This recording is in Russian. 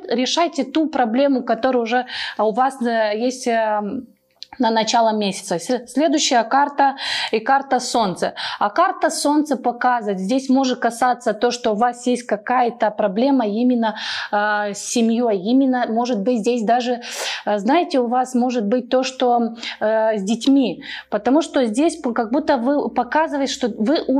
решайте ту проблему, которая уже у вас э, есть... Э, на начало месяца. Следующая карта и карта Солнца. А карта Солнца показывает, здесь может касаться то, что у вас есть какая-то проблема именно э, с семьей, именно может быть здесь даже а, знаете, у вас может быть то, что э, с детьми, потому что здесь как будто вы показываете, что вы